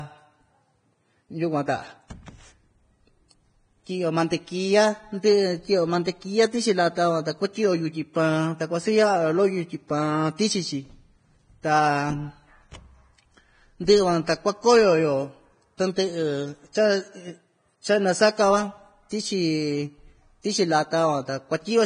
yukuan ta tyiꞌyo mantequilla ndɨꞌɨ tyiꞌyo mantequilla tichi lata van ta kutyiꞌi‑yo yutyi paan ta kuasɨyaꞌa‑yo loꞌo yutyi paan tichi‑chi ta ndɨꞌɨ van ta kuakoyo‑yo tɨndɨꞌɨ cha cha inasaka van tichi tichi lata van ta kuatyiꞌiyo‑chi